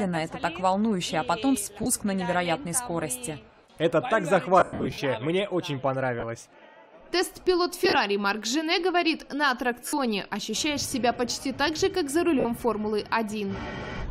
это так волнующе, а потом спуск на невероятной скорости. Это так захватывающе. Мне очень понравилось. Тест-пилот Феррари Марк Жене говорит, на аттракционе ощущаешь себя почти так же, как за рулем Формулы-1.